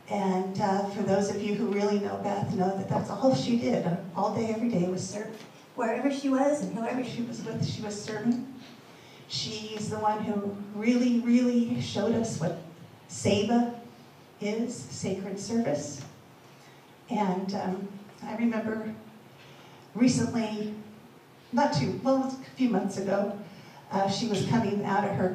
And uh, for those of you who really know Beth, know that that's all she did. All day, every day was serve. Wherever she was and whoever she was with, she was serving. She's the one who really, really showed us what seva is, sacred service. And um, I remember recently, not too, well, a few months ago, uh, she was coming out of her